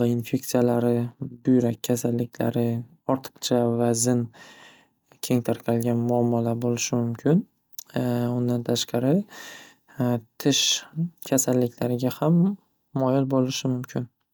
infeksiyalari buyrak kasalliklari, ortiqcha vazn keng tarqalgan muammolar bo‘lishi mumkin. Undan tashqari, tish kasalliklariga ham moyil bo‘lishi mumkin.